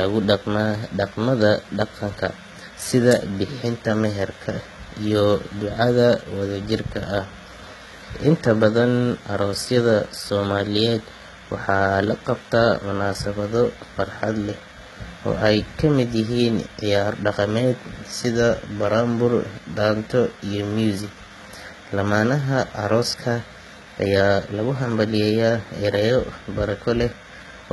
lagu daqma daqmadha daqanka sidha bixinta meherka iyo ducadha wadhajirka ahh, inta badhan arosyadha somaliyed waxa laqabta munasabyo farxad leh oo ey kamid yihin ciyar daqamed sidha buranbur, danto iyo music, lamanah aroska aya lugu hampalyeya erayo baraka leh